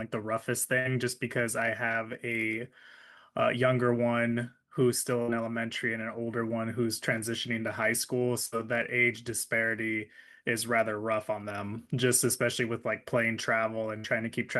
like the roughest thing just because I have a a younger one who's still in elementary and an older one who's transitioning to high school. So that age disparity is rather rough on them, just especially with like plane travel and trying to keep